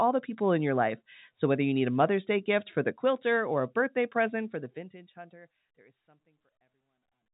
all the people in your life. So whether you need a Mother's Day gift for the quilter or a birthday present for the vintage hunter, there is something for everyone on